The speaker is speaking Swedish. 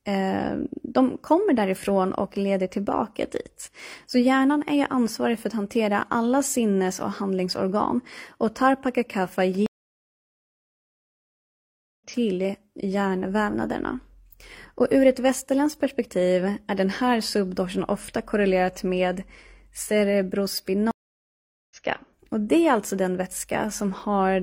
Eh, de kommer därifrån och leder tillbaka dit. Så hjärnan är ju ansvarig för att hantera alla sinnes och handlingsorgan och Tarpaka Kapha ger till hjärnvävnaderna. Och ur ett västerländskt perspektiv är den här subdoschen ofta korrelerat med cerebrospinalvätska och det är alltså den vätska som har